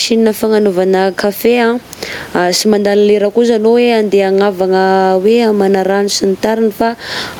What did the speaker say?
fagnanovana kafe anh, sy mandany lera koza anao hoe andeha hagnavagna hoe hamana rano sy ny tariny fa